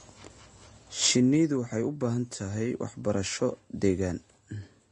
Shinnidu waxay u baahan tahay waxbarasho deegaan.